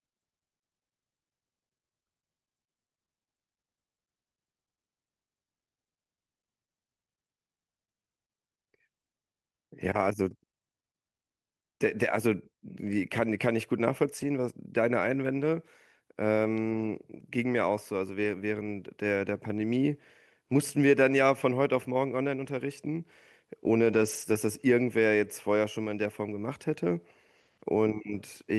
ja, also Der, der, also die kann, kann ich gut nachvollziehen, was deine Einwände ähm, ging mir auch so. Also wäh- während der, der Pandemie mussten wir dann ja von heute auf morgen online unterrichten, ohne dass, dass das irgendwer jetzt vorher schon mal in der Form gemacht hätte. Und